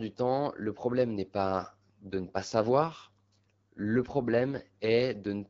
du temps, le problème n'est pas de ne pas savoir, le problème est de ne